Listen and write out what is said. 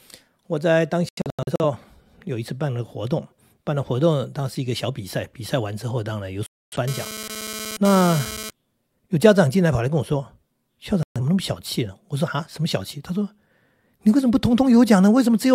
我在当校长的时候，有一次办了活动，办了活动，当时一个小比赛，比赛完之后当然有所颁奖。那有家长进来跑来跟我说：“校长，么那么小气呢？”我说：“啊，什么小气？”他说：“你为什么不通通有奖呢？为什么只有